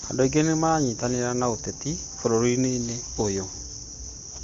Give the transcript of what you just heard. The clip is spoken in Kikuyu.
andũ aingĩ nĩ maranyitanĩra na ũteti bũrũriinĩ ũyũ